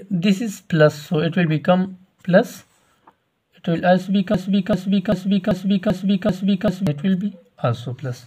this is plus so it will become plus it will also become and it will be also plus